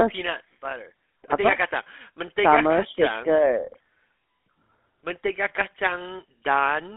Peanut butter. Mentega Apa? kacang. Mentega Sama kacang. Sugar. Mentega kacang dan